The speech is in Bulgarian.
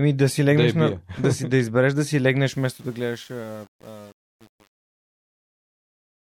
Еми да си легнеш да, е на, да, си, да избереш да си легнеш вместо да гледаш uh, uh, Squid Games в uh, Netflix